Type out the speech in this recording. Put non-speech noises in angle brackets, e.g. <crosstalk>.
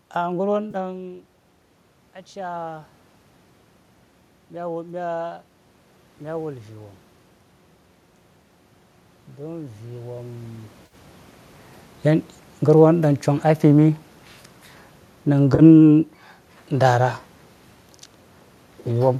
<unintelligible> Ngarwon ɗan aca myan ma ɗya mya wul viwom don viwom na ngarwon ɗaŋ Chong a fi mina ngeŋ ndara, viwom